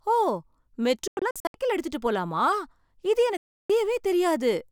ஓ! மெட்ரோல சைக்கிள் எடுத்துட்டு போலாமா. இது எனக்கு தெரியவே தெரியாது.